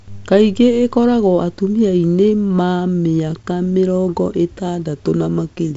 Kaingĩ ĩkoragwo atumiainĩ ma mĩaka mĩrongo itandatũ na makĩria.